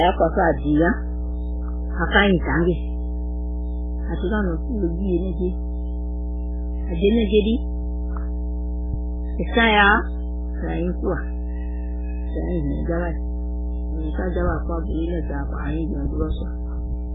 yaȧ kòȧ sùȧ aŋ dìì nyaŋ aŋ ka aŋ nyiŋ dangè, ȧŋ donȧŋ nɔ̀ŋ tùwò jììyè nɛ̀ŋje, ȧŋ jè nɛ̀ŋje lii e taìŋ yaȧo aŋ nyiŋ kùwȧ kɛ̀ àŋ nyiŋ hìȧŋ jawaì, ȧŋ nɔ̀ŋ hnȧŋ sùȧ jawaì ȧŋ kuwa gbolo nyiŋ nɔɔ̀ŋ ȧŋ kɔ̀à aŋ nyiŋ gbìȧŋ gboloɔ̀ sùȧ,